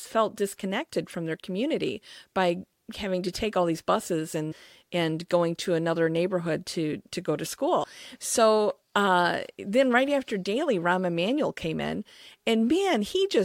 felt disconnected from their community by having to take all these buses and and going to another neighborhood to to go to school. So uh, then right after Daley, Rahm Emanuel came in, and man, he just